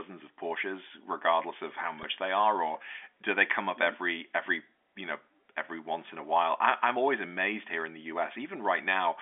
dozens of Porsches, regardless of how much they are, or do they come up mm. every every you know every once in a while? I, am always amazed here in the U.S. Even right now,